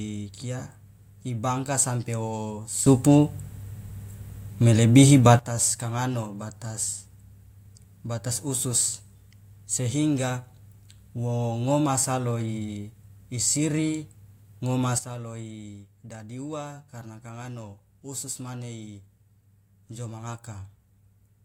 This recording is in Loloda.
kia ibangka sampe o supu melebihi batas kangano batas batas usus sehingga wo ngomasa lo isiri ngomasa loi dadi uwa karna kangano usus mane ijomangaka